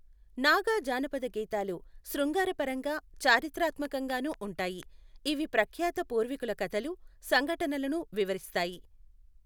నాగా జానపద గీతాలు శృంగారపరంగా, చారిత్రాత్మకంగానూ ఉంటాయి, ఇవి ప్రఖ్యాత పూర్వీకుల కథలు, సంఘటనలను వివరిస్తాయి.